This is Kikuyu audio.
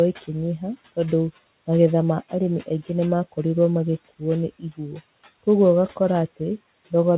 ikĩnyiha, tondũ magetha ma arĩmi aingĩ nĩ makorirwo magĩkuuo nĩ iguũ. Kũguo ũgakora atĩ, thogora